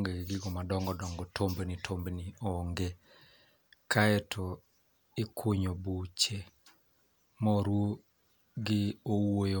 onge gi gigo madongodongo tombni tombni onge. Kaeto ikunyo buche moruw gi owuoyo